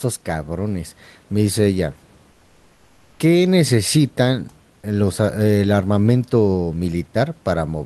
estos cabrones. Me dice ella, ¿qué necesitan los, a- el armamento militar para